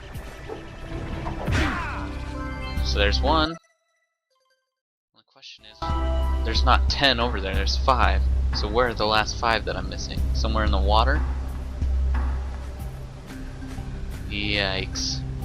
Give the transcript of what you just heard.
So there's one. Well, the question is, there's not ten over there, there's five. So where are the last five that I'm missing? Somewhere in the water? Yikes.